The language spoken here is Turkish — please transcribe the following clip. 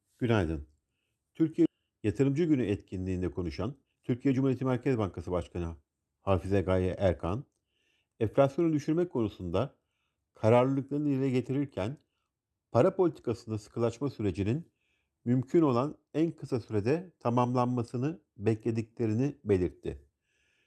Günaydın. Türkiye Yatırımcı Günü etkinliğinde konuşan Türkiye Cumhuriyeti Merkez Bankası Başkanı Hafize Gaye Erkan, enflasyonu düşürmek konusunda kararlılıklarını dile getirirken para politikasında sıkılaşma sürecinin mümkün olan en kısa sürede tamamlanmasını beklediklerini belirtti.